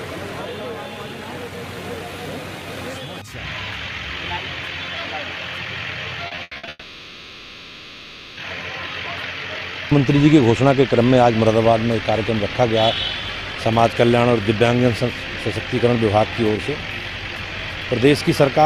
मंत्री जी की घोषणा के क्रम में आज मुरादाबाद में एक कार्यक्रम रखा गया समाज कल्याण और दिव्यांगजन सशक्तिकरण विभाग की ओर से प्रदेश की सरकार